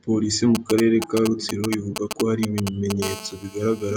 Police mu karere ka Rutsiro ivugako hari ibimenyetso bigaragara